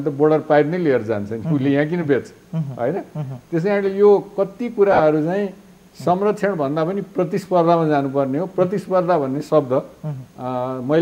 त border pipe नै लिएर जान्छ नि उसले यहाँ किन बेच्छ होइन त्यस कारणले यो कति कुराहरू चाहिँ संरक्षण भन्दा पनि प्रतिस्पर्धामा जानुपर्ने हो प्रतिस्पर्धा भन्ने शब्द मैले